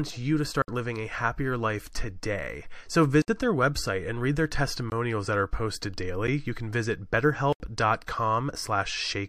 wants you to start living a happier life today. So visit their website and read their testimonials that are posted daily. You can visit BetterHelp.com/shaken.